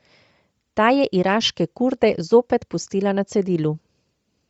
Ta je iraške Kurde zopet pustila na cedilu.